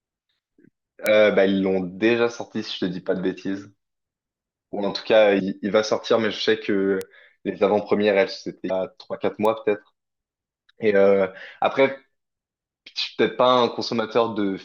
euh, bah, ils l'ont déjà sorti, si je te dis pas de bêtises. Ou en tout cas, il, il va sortir, mais je sais que les avant-premières, elles, c'était a trois, quatre mois, peut-être. Et, euh, après, Je suis peut-être pas un consommateur de